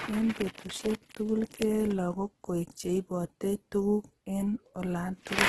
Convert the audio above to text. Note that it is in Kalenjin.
Eng betusiek tugul keyai lagok koek cheibotei tuguk eng olatugul